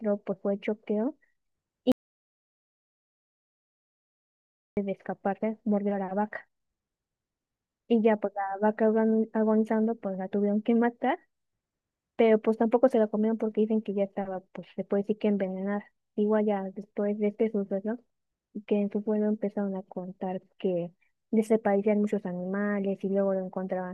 entró pues fue choqueo antes de escaparse mordió a la vaca. Y ya pues la vaca agon- agonizando pues la tuvieron que matar pero pues tampoco se la comieron porque dicen que ya estaba, pues se puede decir que envenenada. Igual ya después de este suceso, que en su pueblo empezaron a contar que desaparecían muchos animales y luego lo encontraban